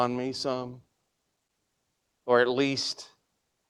on me some, or at least